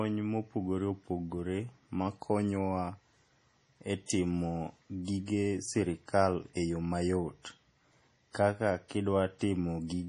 kony mopogore opopore makonyo wa e timo gige sirikal e yo mayot, kaka kidwa timo